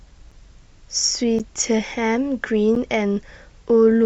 Swettenham Green and Ulu